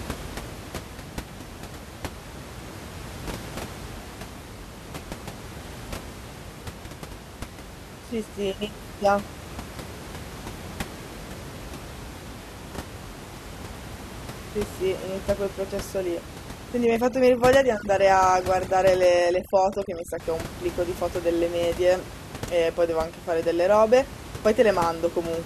Sì, sì, inizia. Sì, sì, inizia quel processo lì. Senti, mi hai fatto venire voglia di andare a guardare le, le foto, che mi sa che ho un plico di foto delle medie, e poi devo anche fare delle robe. Poi te le mando comunque,